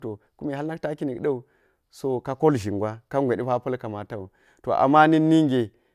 to kume nak taki nik ɗa̱wu to ka kol zhingwa kingwe depa pa̱l kamatawu. To ama na̱k ninge